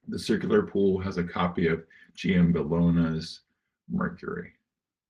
The circular pool has a copy of Giambologna's Mercury.